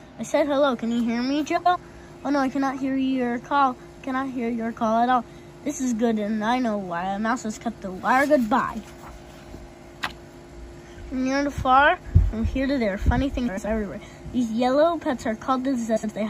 I said hello. Can you hear me, Joe? Oh, no, I cannot hear your call. Cannot hear your call at all. This is good, and I know why. A mouse has cut the wire goodbye. From near to far, from here to there, funny things are everywhere. These yellow pets are called the Zeds. They